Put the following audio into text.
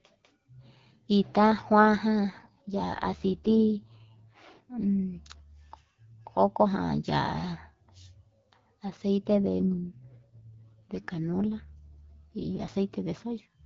ita njuan ján, ya'a aciti coco jan ya'á aceite de kanola y acite de soya.